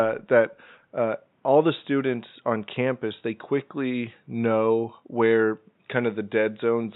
uh, that all the students on campus they quickly know where kind of the dead zones